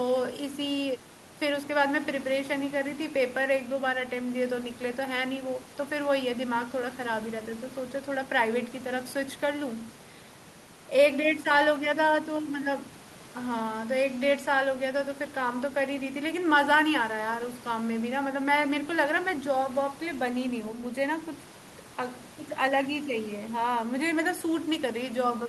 इसी फिर उसके बाद मैं प्रिपरेशन ही कर रही थी पेपर एक दो बार अटेम्प्ट दिए तो निकले तो है नहीं वो तो फिर वही है दिमाग थोड़ा खराब ही रहता है तो सोचा थोड़ा प्राइवेट की तरफ स्विच कर लूँ एक डेढ़ साल हो गया था तो मतलब हाँ तो एक डेढ़ साल हो गया था तो फिर काम तो कर ही रही थी लेकिन मजा नहीं आ रहा यार उस काम में भी ना मतलब मैं मेरे को लग रहा है मैं जॉब वॉब के लिए बनी नहीं हूँ मुझे ना कुछ अ- कुछ अलग ही चाहिए हाँ मुझे मतलब सूट नहीं कर रही जॉब